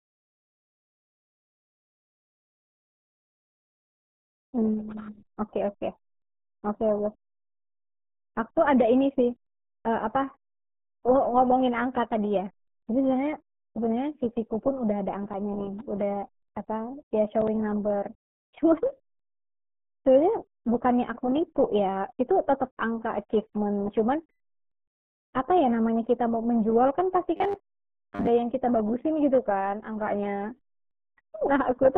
mm. Oke, oke. Oke, oke. Aku ada ini sih. eh, apa? ng- Ngomongin angka tadi ya. Jadi sebenarnya sebenarnya CV-ku pun udah ada angkanya nih. Udah apa? Ya showing number. Cuman sebenarnya bukannya aku nipu ya. Itu tetap angka achievement. Cuman apa ya namanya kita mau menjual kan pasti kan ada yang kita bagusin gitu kan angkanya. Nah, aku